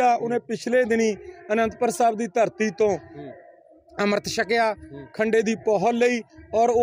ਉਹਨੇ ਪਿਛਲੇ ਦਿਨੀ ਅਨੰਦਪੁਰ ਸਾਹਿਬ ਦੀ ਧਰਤੀ ਤੋਂ ਅੰਮ੍ਰਿਤ ਛਕਿਆ ਖੰਡੇ ਦੀ ਪਹਲ ਲਈ ਔਰ